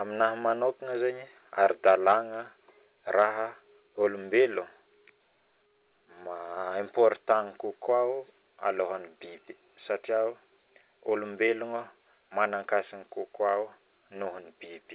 Aminahy manokagna aradalagna raha olombelogna important kikoa alohan biby satria Olombelogno manakasigny kokoa nohol biby